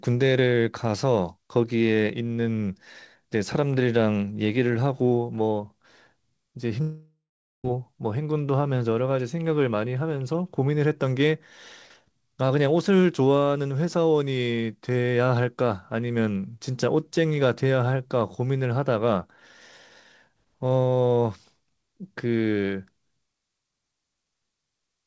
군대를 가서 거기에 있는 이제 사람들이랑 얘기를 하고 뭐 이제 하고 뭐 행군도 하면서 여러 가지 생각을 많이 하면서 고민을 했던 게 아 그냥 옷을 좋아하는 회사원이 돼야 할까 아니면 진짜 옷쟁이가 돼야 할까 고민을 하다가 어 그